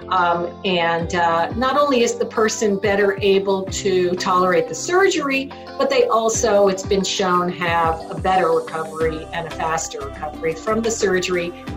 um, and uh, not only is the person better able to tolerate the surgery, but they also, it's been shown, have a better recovery and a faster recovery from the surgery.